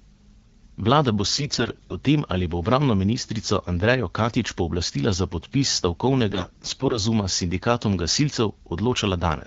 Vlada bo sicer o tem, ali bo obrambno ministrico Andrejo Katič pooblastila za podpis stavkovnega sporazuma s sindikatom gasilcev, odločala danes.